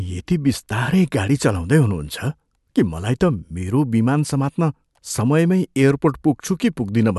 यति बिस्तारै गाडी चलाउँदै हुनुहुन्छ कि मलाई त मेरो विमान समात्न समयमै एयरपोर्ट पुग्छु कि पुग्दिन